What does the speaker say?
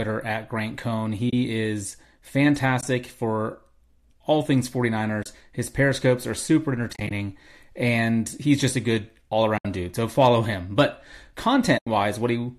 Twitter at Grant Cohn. He is fantastic for all things 49ers. His periscopes are super entertaining, and he's just a good all around dude. So follow him. But content wise, what he